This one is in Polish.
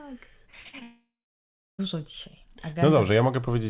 dużo dzisiaj. Agenda. No dobrze, ja mogę powiedzieć,